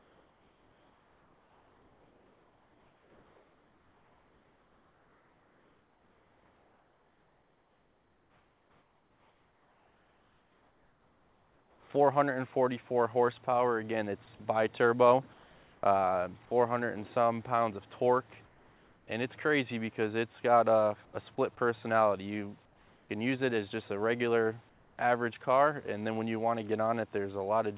Four hundred and forty-four horsepower. Again, it's bi-turbo uh, 400 and some pounds of torque. And it's crazy because it's got a, a split personality. You can use it as just a regular average car and then when you want to get on it there's a lot of